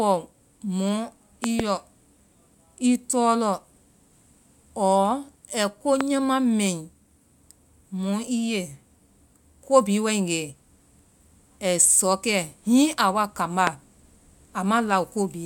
fɔ mɔ i yɔ, i tɔɔ lɔ, ɔɔ ɛi ko nyama mɛi mɔ i ye, ko bhii wáegee ɛi sɔkɛ, híŋí a wa kambá ama lao ko bhii